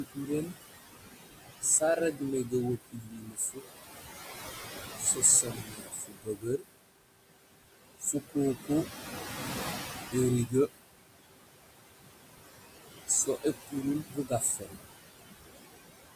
Sinukuréén sarégmé gawakili nufuuk so soomé: fubegeer, fukuku, érigee; so épuruul bo gaféén.